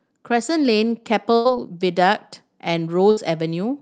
Crescent Lane Keppel Viaduct and Ross Avenue